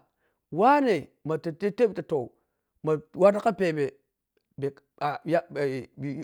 wanne mata ti tepgo toh ma watu ka pebe